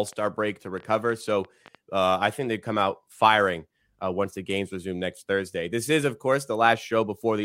Star break to recover. So uh, I think they come out firing uh, once the games resume next Thursday. This is, of course, the last show before the